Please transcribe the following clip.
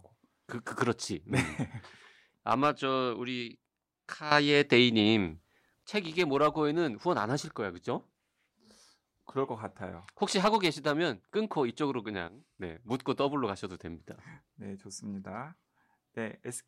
그, 그 그렇지. 음. 네. 아마 저 우리 카예 데이님 책 이게 뭐라고에는 후원 안 하실 거야, 그죠? 그럴 것 같아요. 혹시 하고 계시다면 끊고 이쪽으로 그냥 네, 묻고 더블로 가셔도 됩니다. 네, 좋습니다. 네, SK